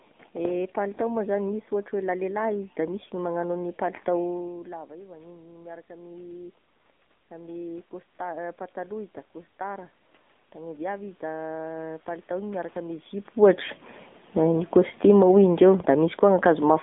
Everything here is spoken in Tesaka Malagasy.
Ehe, palitao moa zagny misy ohatry hoe laha lelah izy magnano an'io palitao lava io aniny miaraka ame ame kaostara pataloa izy da kaostara da gne viavy izy da ny palitao igny miaraka amign'ny zipo ohatry gny costume hoy indreo, de misy koa gn'akanzo